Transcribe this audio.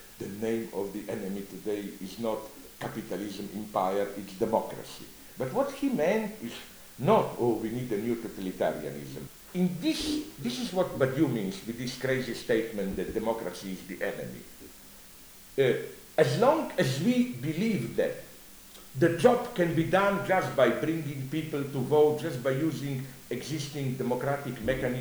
the name of the enemy today is not capitalism empire, it's democracy. But what he meant is not, oh, we need a new totalitarianism. In this, this is what Badiou means with this crazy statement that democracy is the enemy. Uh, as long as we believe that, the job can be done just by bringing people to vote, just by using existing democratic